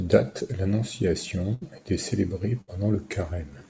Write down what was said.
date l’Annonciation était célébrée pendant le Carême.